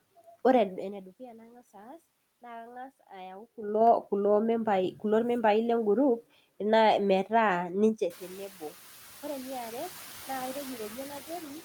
Ore enedukuya nangas aas naa kangas ayau kulo, kulo , kulo membai legroup na metaa ninche tenebo . Ore eniare naa kaitoki airorie najoki